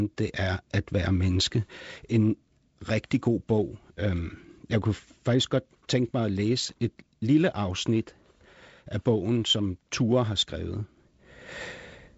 det er at være menneske. En rigtig god bog. Øh, jeg kunne faktisk godt tænke mig at læse et lille afsnit af bogen, som Ture har skrevet.